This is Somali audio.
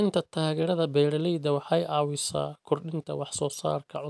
taageerada beeralayda waxay caawisaa kordhinta wax soo saarka